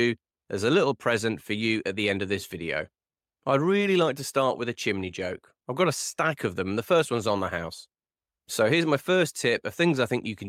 there's a little present for you at the end of this video. I'd really like to start with a chimney joke. I've got a stack of them, and the first one's on the house. So here's my first tip of things I think you can